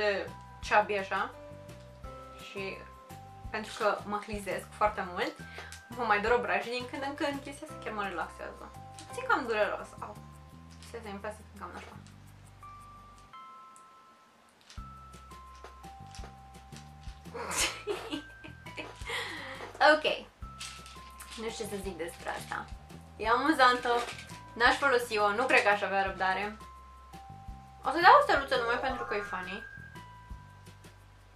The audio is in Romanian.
de chubby așa și pentru că mă clizesc foarte mult, mă mai dor obrajii din când în când, chestia asta chiar mă relaxează. Țin cam dureros, au, se se place cam așa. Ok. Nu știu ce să zic despre asta. E amuzantă. N-aș folosi-o. Nu cred că aș avea răbdare. O să dau o steluță numai pentru că e funny.